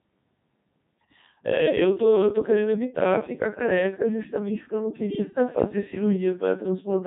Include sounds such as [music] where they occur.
É, eu tô, eu tô querendo evitar ficar careca justamente porque eu não queria [laughs] fazer cirurgia para transplantar